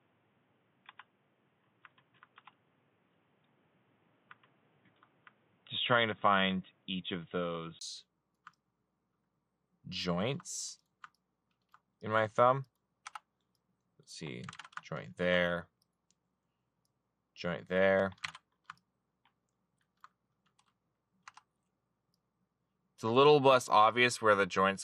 Just trying to find each of those joints in my thumb. Let's see, joint there, joint there. It's a little less obvious where the joints